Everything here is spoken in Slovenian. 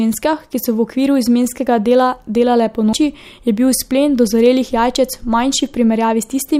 ženskah, ki so v okviru izmenskega dela delale ponoči, je bil izplen dozorelih jajčec manjši v primerjavi s tistimi,